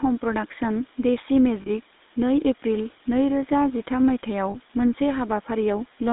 ह'म production, देशी magic, नै April नैरोजा जिथाम माइथायाव मोनसे हाबाफारिआव